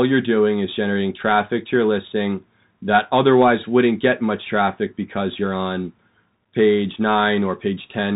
you're doing is generating traffic to your listing that otherwise wouldn't get much traffic because you're on page 9 or page 10